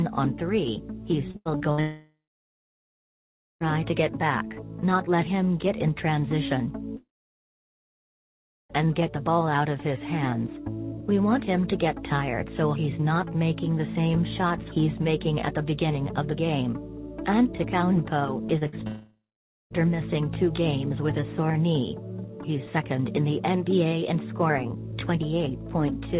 on 3, he's still going try to get back, not let him get in transition. and get the ball out of his hands. We want him to get tired so he's not making the same shots he's making at the beginning of the game. Antetokounmpo is expected missing two games with a sore knee. He's second in the NBA in scoring, 28.2,